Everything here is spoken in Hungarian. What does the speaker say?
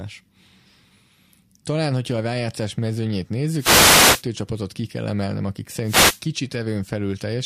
Talán, hogyha a rájátszás mezőnyét nézzük, és mondjuk kettő csapatot ki kell emelnem, akik szerintem egy kicsit evőn felül